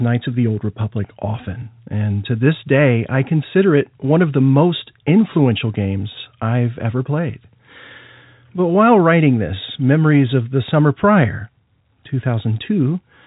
Knights of the Old Republic often, and to this day, I consider it one of the most influential games I've ever played. But while writing this, memories of the summer prior, 2002,